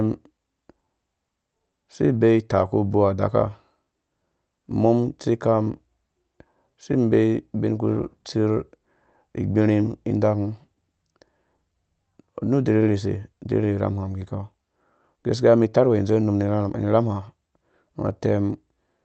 mum asi ibee utaa uku ubow adaka, umum itsikam isi ibee ubin uku utsir ighirha mum idaku nu uderherhi use? Nu uderhirhi irham umu iki kau ugaskiya umum itarwe idzowe umum ni irham ha nga utem